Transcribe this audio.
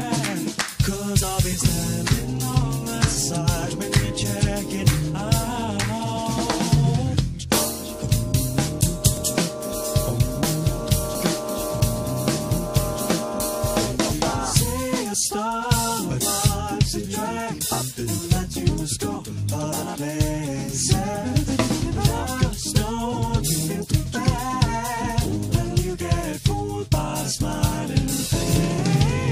Yeah.